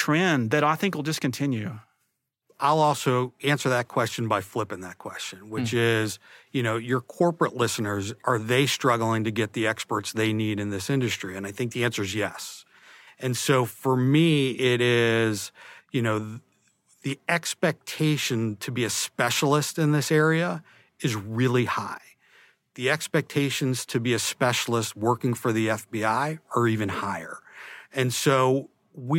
trend that I think will just continue. I'll also answer that question by flipping that question, which mm. is, you know, your corporate listeners, are they struggling to get the experts they need in this industry? And I think the answer is yes. And so for me, it is, you know, the expectation to be a specialist in this area is really high. The expectations to be a specialist working for the FBI are even higher. And so we